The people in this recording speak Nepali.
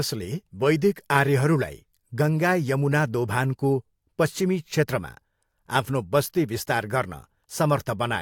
यसले वैदिक आर्यहरूलाई गङ्गा यमुना दोभानको पश्चिमी क्षेत्रमा आफ्नो बस्ती विस्तार गर्न समर्थ बनायो।